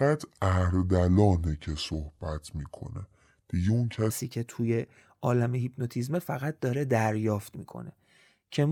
اردلانه که صحبت میکنه دیگه اون کسی که توی عالم هیپنوتیزم فقط داره دریافت میکنه که